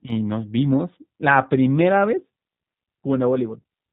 y nos vimos la primera vez jugando a voleibol.